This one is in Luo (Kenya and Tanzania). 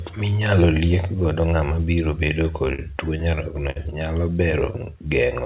minyal liek godo ng'ama biro bedo kod tuo nyarogno nyalo bero geng'o